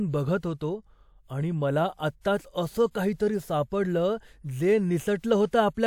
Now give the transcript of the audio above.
बघत होतो आणि मला आत्ताच असं काहीतरी सापडलं जे निसटलं होतं